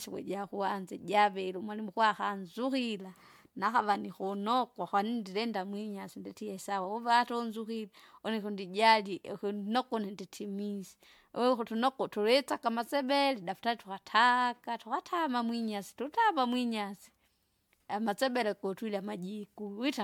isiku ijakwanza, ijavili umwalimu ukwakanzuhira, nakava nikunokwa kwani ndilinda mwinyasi nditie sawa uvatunzukire, une kundijali ikuni nokune nditimize, uwe kutunoko tuwisaka amasebeli daftari tukataaka tukatama! mwinyasi tutama mwinyasi. Amasebele kutwilya amajiku wita